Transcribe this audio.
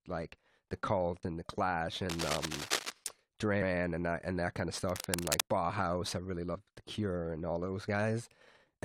like the Cult and the Clash and um, Duran Duran and that and that kind of stuff and like Bauhaus. I really loved the Cure and all those guys.